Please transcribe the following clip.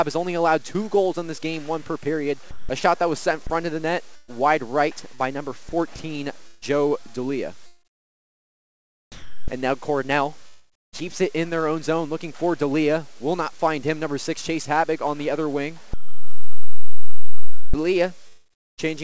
Has only allowed two goals in this game, one per period. A shot that was sent front of the net, wide right by number 14, Joe Dalia. And now Cornell keeps it in their own zone, looking for Dalia. Will not find him. Number six, Chase Habig on the other wing. Dalia changing